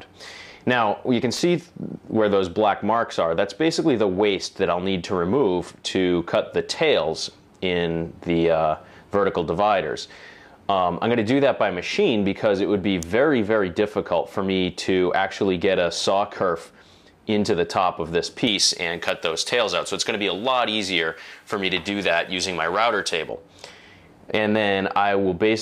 Now, you can see where those black marks are. That's basically the waste that I'll need to remove to cut the tails in the uh, vertical dividers. Um, I'm going to do that by machine because it would be very, very difficult for me to actually get a saw kerf into the top of this piece and cut those tails out. So it's going to be a lot easier for me to do that using my router table. And then I will